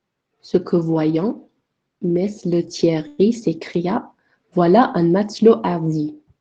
Ce que voyant, mess Lethierry s’écria: Voilà un matelot hardi!